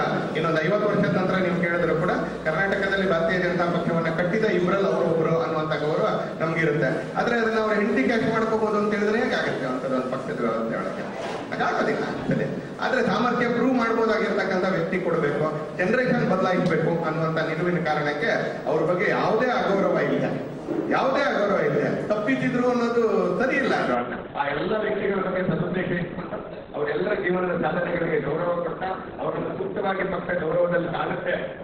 ಇನ್ನೊಂದು ಐವತ್ತು ವರ್ಷದ ನಂತರ ನೀವು ಕೇಳಿದ್ರು ಕೂಡ ಕರ್ನಾಟಕದಲ್ಲಿ ಭಾರತೀಯ ಜನತಾ ಪಕ್ಷವನ್ನು ಕಟ್ಟಿದ ಇವರಲ್ಲ ಅವರೊಬ್ಬರು ಅನ್ನುವಂಥ ಗೌರವ ನಮಗಿರುತ್ತೆ ಆದ್ರೆ ಅದನ್ನ ಅವ್ರ ಹೆಂಡತಿ ಕ್ಯಾಶ್ ಮಾಡ್ಕೋಬಹುದು ಅಂತ ಹೇಳಿದ್ರೆ ಹೇಗೆ ಆಗುತ್ತೆ ಅಂತದ್ದು ಒಂದು ಪಕ್ಷದ ವ್ಯವಸ್ಥೆ ಒಳಗೆ ಅದಾಗೋದಿಲ್ಲ ಆಗ್ತದೆ ಆದರೆ ಸಾಮರ್ಥ್ಯ ಪ್ರೂವ್ ಮಾಡ್ಬೋದಾಗಿರ್ತಕ್ಕಂಥ ವ್ಯಕ್ತಿ ಕೊಡಬೇಕು ಜನರೇಷನ್ ಬದಲಾಯಿಸಬೇಕು ಅನ್ನುವಂಥ ನಿಲುವಿನ ಕಾರಣಕ್ಕೆ ಅವ್ರ ಬಗ್ಗೆ ಯಾವುದೇ ಅಗೌರವ ಇಲ್ಲ ಯಾವುದೇ ಅಗೌರವ ಇಲ್ಲ ತಪ್ಪಿಸಿದ್ರು ಅನ್ನೋದು ಸರಿ ಇಲ್ಲ ಆ ಎಲ್ಲ ವ್ಯಕ್ತಿಗಳ ಬಗ್ಗೆ ಸದುದ್ದೇಶ ಅವರೆಲ್ಲರ ಜೀವನದ ಸಾಧನೆಗಳಿಗೆ ಗೌರವ ಕೊಡ್ತಾ ಅವರನ್ನು ಸೂಕ್ತವಾಗಿ ಪಕ್ಷ ಗೌರವದಲ್ಲಿ ಕಾಣುತ್ತೆ